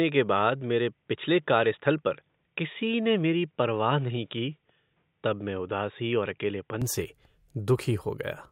के बाद मेरे पिछले कार्यस्थल पर किसी ने मेरी परवाह नहीं की तब मैं उदासी और अकेलेपन से दुखी हो गया।